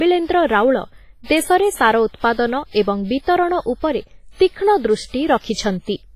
ଛବିଳେନ୍ଦ୍ର ରାଉଳ, ଦେଶରେ ସାର ଉତ୍ପାଦନ ଏବଂ ବିତରଣ ଉପରେ ତୀକ୍ଷ୍ଣ ଦୃଷ୍ଟି ରଖିଛନ୍ତି ।